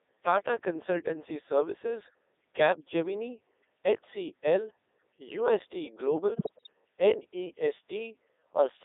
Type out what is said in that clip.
Tata consultancy services, Capgemini, HCL, UST Global, NEST और